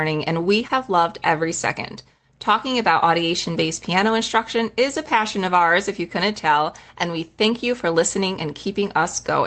Learning, and we have loved every second. Talking about audiation based piano instruction is a passion of ours, if you couldn't tell, and we thank you for listening and keeping us going.